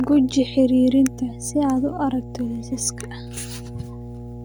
Guji xiriirinta si aad u aragto liisaska.